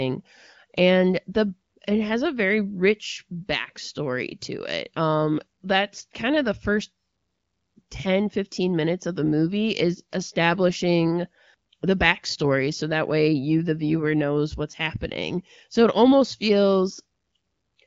thing. And the, it has a very rich backstory to it. Um, that's kind of the first 10, 15 minutes of the movie is establishing the backstory so that way you the viewer knows what's happening so it almost feels